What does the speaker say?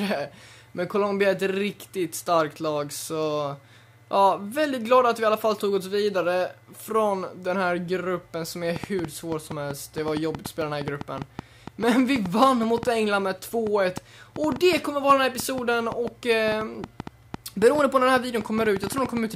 Men Colombia är ett riktigt starkt lag, så... Ja, väldigt glad att vi i alla fall tog oss vidare från den här gruppen som är hur svår som helst. Det var jobbigt att spela den här gruppen. Men vi vann mot England med 2-1. Och det kommer vara den här episoden och... Eh, Beroende på när den här videon kommer ut, jag tror den kommer ut